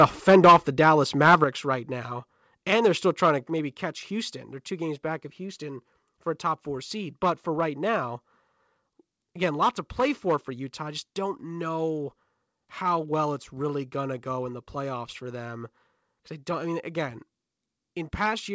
of fend off the Dallas Mavericks right now, and they're still trying to maybe catch Houston. They're two games back of Houston for a top four seed, but for right now, again, lots to play for for Utah. I just don't know how well it's really gonna go in the playoffs for them. Because I don't. I mean, again, in past